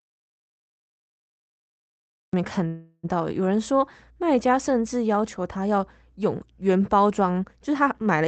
面看到有人说，卖家甚至要求他要用原包装，就是他买了